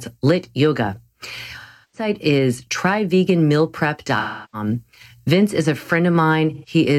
LYT yoga. Website is tryveganmealprep.com. Vince is a friend of mine. He is